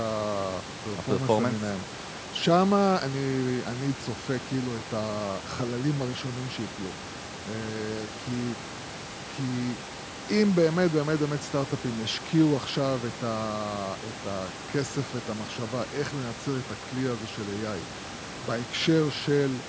הפרפורמנס למיניהם. שם אני, צופה כאילו את החללים הראשונים שיפלו. אה, כי, אם באמת, באמת, באמת סטארט-אפים ישקיעו עכשיו את הכסף ואת המחשבה איך לנצל את הכלי הזה של AI בהקשר של